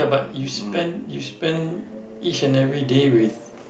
but you spend you spend each and everyday with